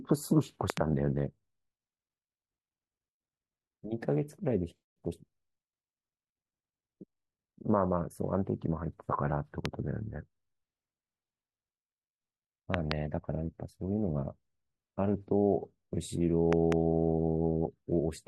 とすぐ引っ越したんだよね。2ヶ月くらいで引っ越し、まあまあ、そう、安定期も入ってたからってことだよね。まあね、だからやっぱそういうのがあると、後ろを押して